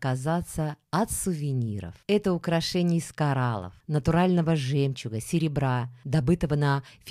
отказаться от сувениров. Это украшения из кораллов, натурального жемчуга, серебра, добытого на на